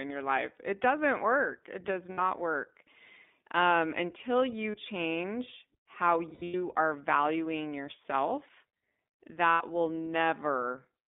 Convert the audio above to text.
in your life. It doesn't work. It does not work. Um, until you change how you are valuing yourself, that will never